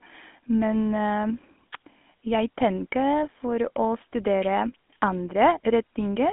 Men jeg tenker for å studere andre retninger